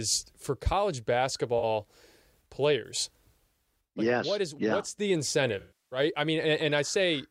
is for college basketball players like yes. What is yeah. what's the incentive, right? I mean, and, and, I say,